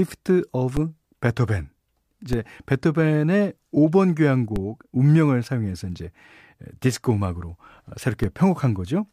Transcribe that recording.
Fifth of Beethoven. 이제 베토벤의 5번 교향곡 운명을 사용해서 이제 디스코 음악으로 어, 새롭게 편곡한 거죠.